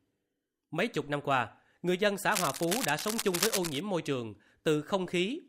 Mấy chục năm qua, người dân xã Hòa Phú đã sống chung với ô nhiễm môi trường từ không khí,